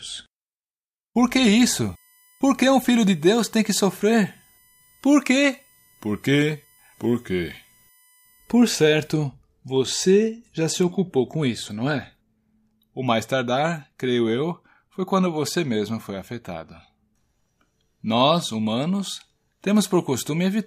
Por que isso? Por que um filho de Deus tem que sofrer? Por quê? Por quê? Por quê? Por certo, você já se ocupou com isso, não é? O mais tardar, creio eu, foi quando você mesmo foi afetado. Nós, humanos, temos por costume evitar